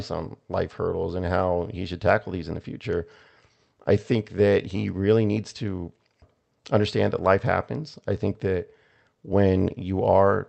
on life hurdles and how he should tackle these in the future. I think that he really needs to understand that life happens. I think that when you are